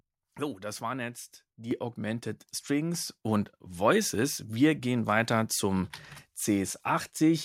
So, das waren jetzt die Augmented Strings und Voices. Wir gehen weiter zum CS80,